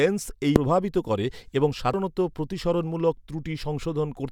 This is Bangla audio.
লেন্স এই প্রভাবিত করে এবং সাধারণত প্রতিসরণমূলক ত্রুটি সংশোধন করতে